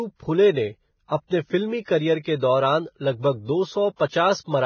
फुले ने अपने फिल्मी करियर के दौरान लगभग दो सौ पचास